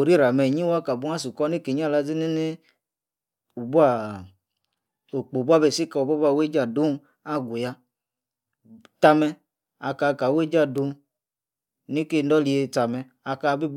rinor ah meh inyi wuah kabuah suh-kkor nikinyi alah zinini wubuaah okpo bua bisi kor-buaba weijei adun agu yah, tah-meh, akaka weijei adun, niki indoli yei-tchi ah-meh, kabi